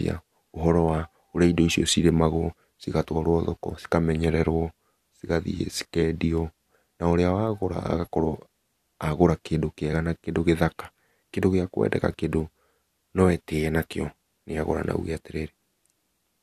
ũhoro wa urĩa indo icio cirĩmagwo cigatwarwo thoko, cikamenyererwo, cigathiĩ cikendio na ũrĩa wagũra agakorwo agũra kĩndũ kĩega, kĩndũ gĩthaka, kĩndũ gĩa kwendeka kĩndũ no etĩye nakĩo nĩagũra na auge atĩrĩ,